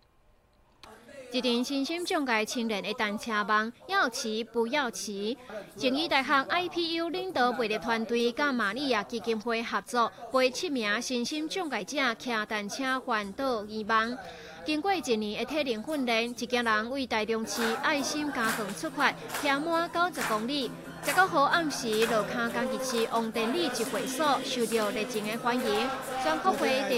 一群身心障碍青年的单车梦，要骑不要骑。正义大学 I P U 领导培育团队，甲玛利亚基金会合作，陪七名身心障碍者骑单车环岛圆梦。经过一年的体能训练，一家人为台中市爱心家庭出发，骑满九十公里。这个好暗时，罗卡刚橘区王田里一回所受到热情的欢迎，全国会地